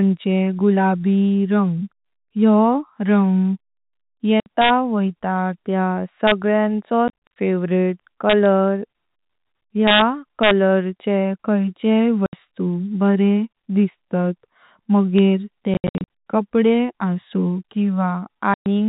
मुञ्ये गुलाबी रंग। योह रंग येता वोईता त्या सांग्यांचोठ फेवरेट कलर। या कलर चे खाईचें वस्तु बरे दिसतात मगर ते कपडे आसु किवा आनींग